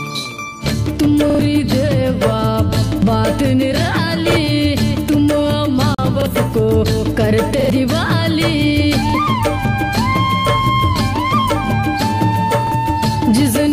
तुम देवा बात निराली तुम अमावस को करते दिवाली जिसने